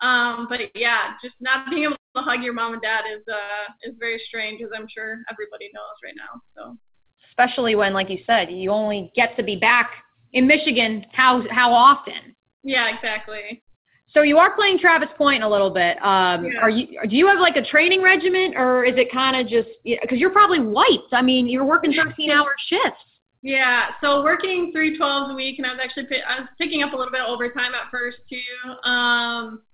Um, but yeah, just not being able to hug your mom and dad is uh, is very strange, as I'm sure everybody knows right now. So especially when, like you said, you only get to be back in Michigan how how often? Yeah, exactly. So you are playing Travis Pointe a little bit. Um, yeah. Are you? Do you have like a training regiment, or is it kind of just because you're probably wiped? I mean, you're working 13 hour shifts. Yeah, so working three twelves a week, and I was actually I was picking up a little bit overtime at first too. Um,